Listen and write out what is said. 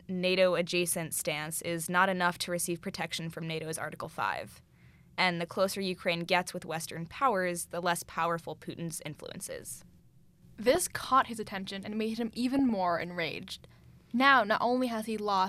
NATO adjacent stance is not enough to receive protection from NATO's Article 5. And the closer Ukraine gets with Western powers, the less powerful Putin's influence is. This caught his attention and made him even more enraged. Now, not only has he lost